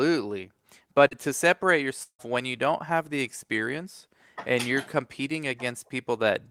But to separate yourself when you don't have the experience and you're competing against people that